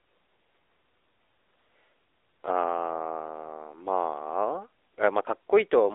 あー、まあ、あ、まあ、かっこいいとは思